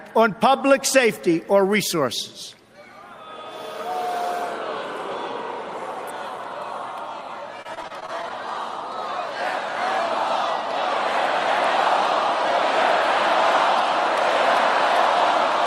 on public safety or resources.